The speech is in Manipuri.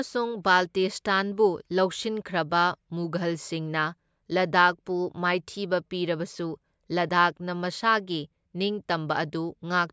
ꯑꯃꯁꯨꯡ ꯕꯥꯜꯇꯤꯁ꯭ꯇꯥꯟꯕꯨ ꯂꯧꯁꯤꯟꯈ꯭ꯔꯕ ꯃꯨꯘꯜꯁꯤꯡꯅ ꯂꯗꯥꯈꯄꯨ ꯃꯥꯏꯊꯤꯕ ꯄꯤꯔꯕꯁꯨ, ꯂꯗꯥꯈꯅ ꯃꯁꯥꯒꯤ ꯅꯤꯡꯇꯝꯕ ꯑꯗꯨ ꯉꯥꯛꯇꯨꯅ